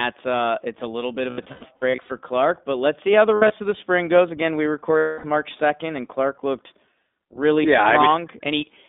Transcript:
that's uh it's a little bit of a tough break for Clarke, but let's see how the rest of the spring goes. Again, we record March 2nd and Clarke looked really yeah, strong I mean, and he